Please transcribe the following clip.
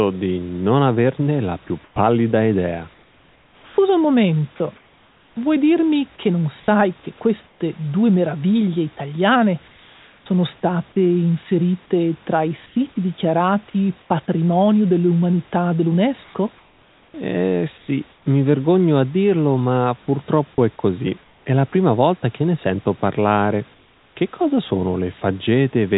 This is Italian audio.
di non averne la più pallida idea. Scusa un momento, vuoi dirmi che non sai che queste due meraviglie italiane sono state inserite tra i siti dichiarati patrimonio dell'umanità dell'UNESCO? Eh sì, mi vergogno a dirlo, ma purtroppo è così. È la prima volta che ne sento parlare. Che cosa sono le faggete